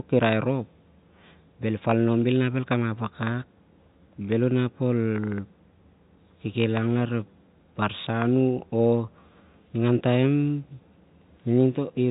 kirai rop ap ep falinom bhel el kamap akak- bhel unap ol kikilang akak lar ringan taem, ep